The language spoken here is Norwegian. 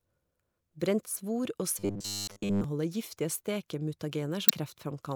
Brent svor og svidd kjøtt inneholder giftige stekemutagener kreftfremkallende.